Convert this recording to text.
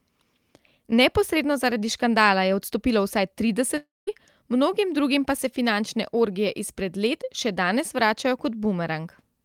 Neposredno zaradi škandala je odstopilo vsaj trideset mnogim drugim pa se finančne orgije izpred let še danes vračajo kot bumerang.